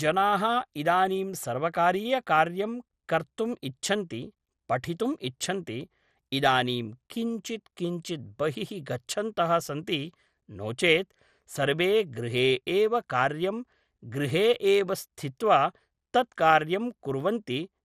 जनाः इदानीं सर्वकारीयकार्यं कर्तुम् इच्छन्ति पठितुम् इच्छन्ति इदानीं किञ्चित् किञ्चित् बहिः गच्छन्तः सन्ति नो चेत् सर्वे गृहे एव कार्यं गृहे एव स्थित्वा तत् कार्यं कुर्वन्ति